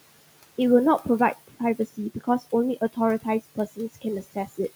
it will not private privacy because only authorised persons can access it